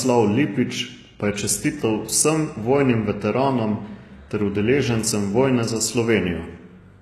Lipič pa je čestital vsem vojnim veteranom ter udeležencem vojne za Slovenijo.